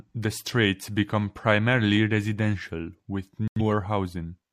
the streets become primarily residential, with newer housing.